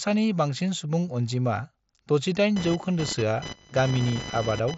बांसिन सुबुं अनजिमा, 68 जौखोन्दोसोआ, गामिनि आबादाव